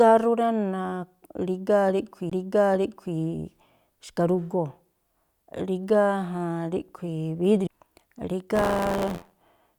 kárrú rá, narígá ríꞌkhui̱ xkarugoo̱, rígá ríꞌkhui̱ vídriuu̱ rígá